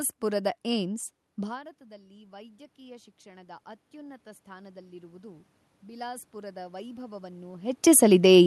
ಪುರದ ಏಮ್ಸ್ ಭಾರತದಲ್ಲಿ ವೈದ್ಯಕೀಯ ಶಿಕ್ಷಣದ ಅತ್ಯುನ್ನತ ಸ್ಥಾನದಲ್ಲಿರುವುದು ಬಿಲಾಸ್ಪುರದ ವೈಭವವನ್ನು ಹೆಚ್ಚಿಸಲಿದೆ